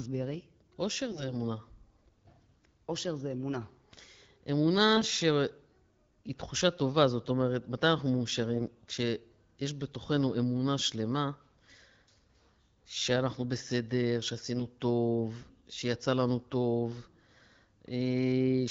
תסבירי. אושר זה אמונה. אושר זה אמונה. אמונה שהיא תחושה טובה, זאת אומרת, מתי אנחנו מאושרים? כשיש בתוכנו אמונה שלמה, שאנחנו בסדר, שעשינו טוב, שיצא לנו טוב, אה,